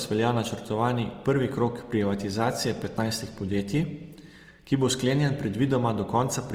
velja načrtovani prvi krog privatizacije petnajstih podjetij, ki bo sklenjen predvidoma do konca